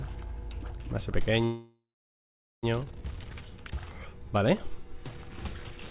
Más pequeño. Vale.